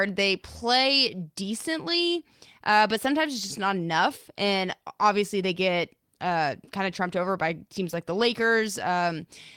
They play decently, uh, but sometimes it's just not enough. And obviously, they get uh, kind of trumped over by teams like the Lakers. Um,